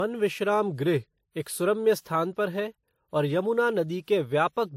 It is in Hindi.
वन विश्राम गृह एक सुरम्य स्थान पर है और यमुना नदी के व्यापक